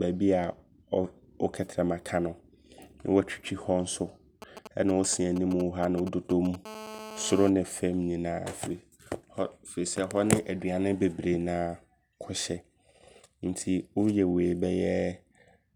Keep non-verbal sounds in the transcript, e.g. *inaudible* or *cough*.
baabia wo wokɛtrɛma ka no. Watwitwi hɔ nso ɛne wo se animu ha ne wo dodom soro ne fam nyinaa. *noise* Fi firi sɛ hɔ ne aduane bebree naa kɔhyɛ. Enti woyɛ wei bɛyɛɛ